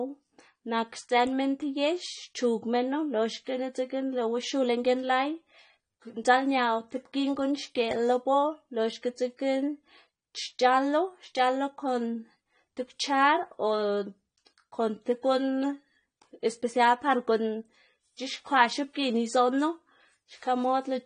nak sdzën minn tib yex xchug minnu loxgana dzekna lëꞌxu xiu lën gian lay, ndzaꞌlñawu tib giꞌn guꞌn xgeꞌ lo boꞌ loxga dzekna xchalo xchalo kon ti kwchar o kon ti guꞌn espesial par guꞌn c̲h̲ixkwaꞌ x̱oꞌbgiꞌn izoꞌnu xka mod lo